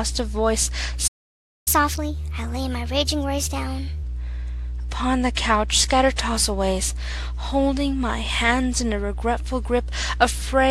of voice softly I lay my raging worries down upon the couch, scattered tossaways, holding my hands in a regretful grip, afraid